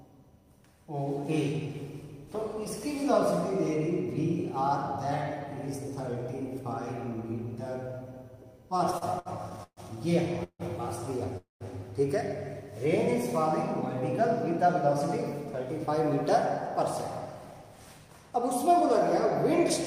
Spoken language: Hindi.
ओ ए तो इसकी वेलोसिटी दे दी V R that is thirty five metre per second ये हमारे पास दिया ठीक है rain is falling vertical with the velocity thirty five metre per second अब उसमें बोला गया विंड